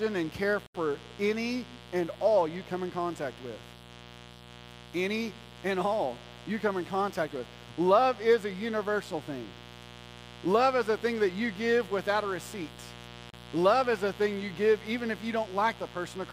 and care for any and all you come in contact with. Any and all you come in contact with. Love is a universal thing. Love is a thing that you give without a receipt. Love is a thing you give even if you don't like the person